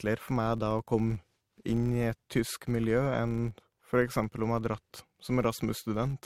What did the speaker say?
for meg da å komme inn i et tysk miljø enn for eksempel om jeg hadde dratt som Erasmus-student.